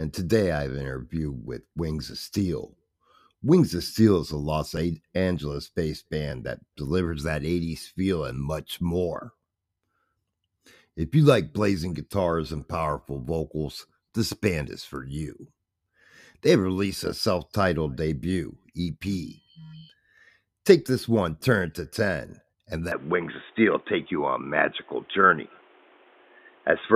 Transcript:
and today I have an interview with Wings of Steel. Wings of Steel is a Los Angeles based band that delivers that 80s feel and much more. If you like blazing guitars and powerful vocals, this band is for you. They released a self titled debut, EP. Take this one, turn to 10, and let Wings of Steel take you on a magical journey. As for